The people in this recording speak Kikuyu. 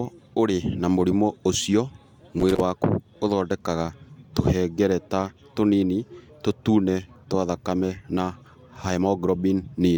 ũrĩ na mũrimũ ũcio, mwĩrĩ waku ũthondekaga tũhengereta tũnini tũtune twa thakame na hemoglobin nini.